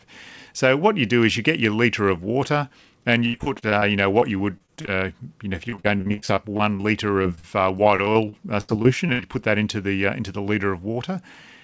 So what you do is you get your litre of water and you put, uh, you know, what you would, uh, you know, if you're going to mix up one litre of uh, white oil uh, solution and you put that into the, into the litre of water.